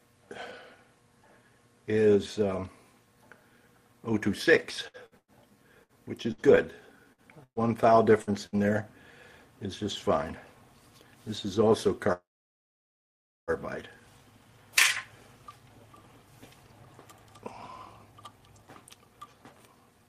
is um, 026 which is good. One thou difference in there is just fine. This is also carbide.